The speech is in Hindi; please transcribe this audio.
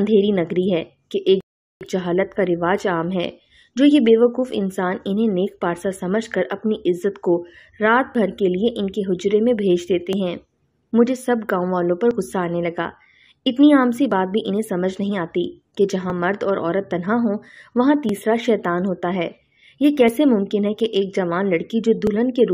अंधेरी नगरी है कि एक जहालत का रिवाज आम है जो ये बेवकूफ़ इंसान इन्हें नेक पारसा समझ कर अपनी इज्जत को रात भर के लिए इनके हुजरे में भेज देते हैं मुझे सब गांव वालों पर गुस्सा आने लगा इतनी आम सी बात भी इन्हें समझ नहीं आती कि जहाँ मर्द और औरत तनहा हो वहाँ तीसरा शैतान होता है ये कैसे मुमकिन है कि एक जवान लड़की जो दुल्हन के